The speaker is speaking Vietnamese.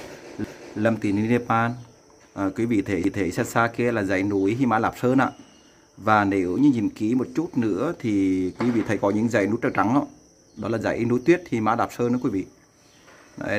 Lâm Tỳ Nepal. À, quý vị thấy xa xa kia là dãy núi Hima Lạp Sơn ạ. Và nếu như nhìn kỹ một chút nữa thì quý vị thấy có những dãy núi trắng trắng đó. Đó là dãy núi tuyết Hima Lạp Sơn đó quý vị. Đấy,